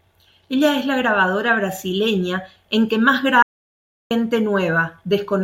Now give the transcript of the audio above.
Ella es la grabadora brasileña en que más graba gente nueva,